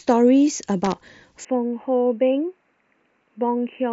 stories about Fong Hoe Beng Bong Hiong